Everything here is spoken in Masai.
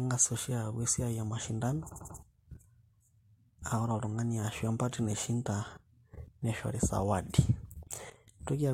kengas oshi aaku esiai e mashindano ,naa ore oltungani ashu empati naishinda nishori sawadi . entoki